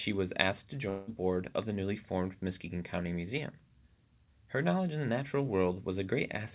she was asked to join board of the newly formed Muskegon County Museum. Her knowledge in the natural world was a great asset